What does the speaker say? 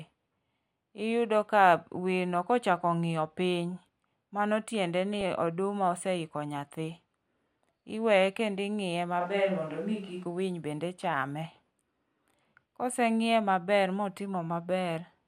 Iyudo ka wino kochako ng'iyo piny mano tiende ni oduma oseiko nyathi. Iweye kendo ing'iye maber mondo mi kik winy bende chame. Koseng'iye maber motimo maber